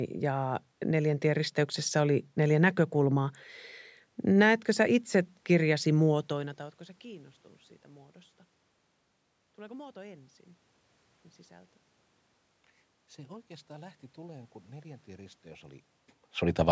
ja neljän risteyksessä oli neljä näkökulmaa. Näetkö sä itse kirjasi muotoina tai oletko sä kiinnostunut siitä muodosta? Tuleeko muoto ensin kuin sisältö? Se oikeastaan lähti tuleen, kun neljän risteys oli, se oli tavallaan